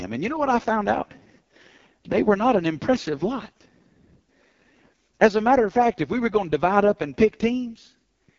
and you know what I found out? They were not an impressive lot. As a matter of fact, if we were going to divide up and pick teams